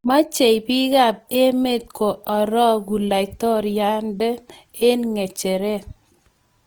mechei biikab wmet ko oroku laitoriande eng ng'echeret